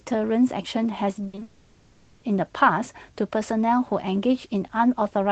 deterrence action has been in the past to personnel who engaged in unauthorised